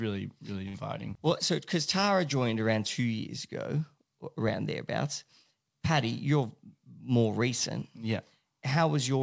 really, really inviting. Well, so because Tara joined around two years ago, around thereabouts. Patty, you're more recent. Yeah how was your